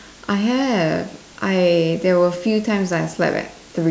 I have I there were a few times I slept at three